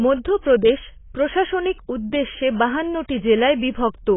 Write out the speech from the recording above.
মধ্যপ্রদেশ, প্রশাসনিক উদ্দেশ্যে বাহান্নটি জেলায় বিভক্ত।